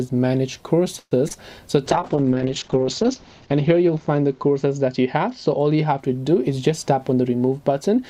says manage courses so tap on manage courses and here you'll find the courses that you have so all you have to do is just tap on the remove button